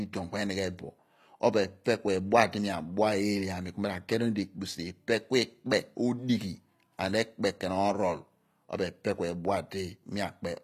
r'iduon ku enighe bo. epe ku edua di mi r'awa odua eele aami oghi ahnon ekpisi di ekpe ken ni orol. ono epe ku edua di mi ra wa ghan